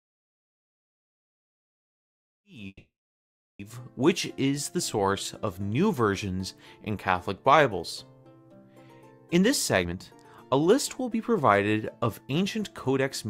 that God tells his people to leave, which is the source of new versions in Catholic Bibles. In this segment, a list will be provided of ancient codex